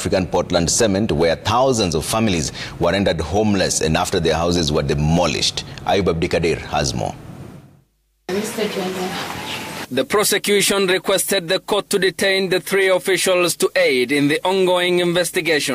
African Portland cement, where thousands of families were rendered homeless and after their houses were demolished. Ayub Abdikadir has more. Mr. The prosecution requested the court to detain the three officials to aid in the ongoing investigations,